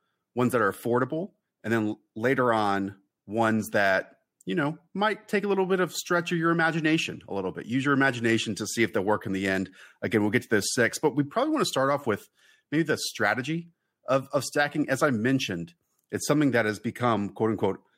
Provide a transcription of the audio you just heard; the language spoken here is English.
ones that are affordable, and then later on ones that you know might take a little bit of stretch of your imagination a little bit. Use your imagination to see if they'll work in the end. Again, we'll get to those six, but we probably want to start off with maybe the strategy of of stacking. As I mentioned, it's something that has become quote unquote